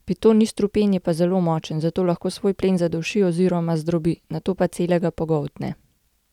Piton ni strupen, je pa zelo močen, zato lahko svoj plen zaduši oziroma zdrobi, nato pa celega pogoltne.